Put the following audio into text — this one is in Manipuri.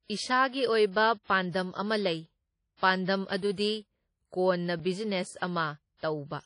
ꯏꯁꯥꯒꯤ ꯑꯣꯏꯕ ꯄꯥꯟꯗꯝ ꯑꯃ ꯂꯩ, ꯄꯥꯟꯗꯝ ꯑꯗꯨꯗꯤ ꯀꯣꯟꯅ ꯕꯤꯖꯤꯅꯦꯁ ꯑꯃ ꯇꯧꯕ꯫